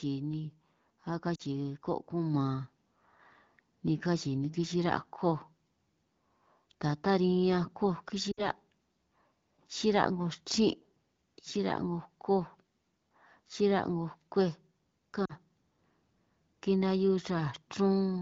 ni a kachiij ko' kuman ni kachii ni kichira' koj, ta ta riñan koj kixira', xira' 'ngo chrin', xira' 'ngo koj, xira' 'ngo kwej ka'anj kinahiu ra chrun,